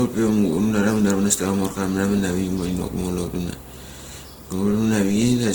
hut pe hurinari amorka ava maramen ma inok kule hut tamna. Kule hut avichei